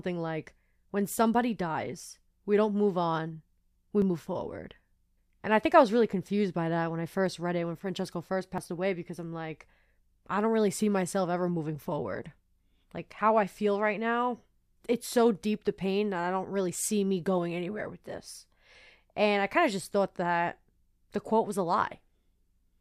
something like, When somebody dies, we don't move on, we move forward. And I think I was really confused by that when I first read it, when Francesco first passed away, because I'm like, I don't really see myself ever moving forward. Like, how I feel right now, it's so deep the pain that I don't really see me going anywhere with this. And I kind of just thought that the quote was a lie.